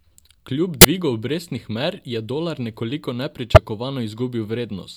Kljub dvigu obrestnih mer je dolar nekoliko nepričakovano izgubil vrednost,